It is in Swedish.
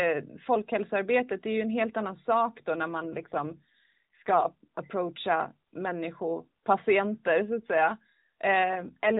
folkhälsoarbetet, det är ju en helt annan sak då när man liksom ska approacha människopatienter så att säga. Eh, eller